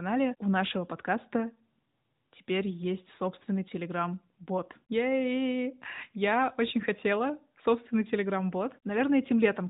У нашего подкаста теперь есть собственный Телеграм-бот. Ей! Я очень хотела собственный телеграм-бот. Наверное, этим летом